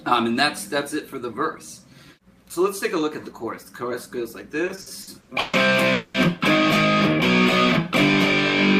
Um, and that's, that's it for the verse. So let's take a look at the chorus. The chorus goes like this.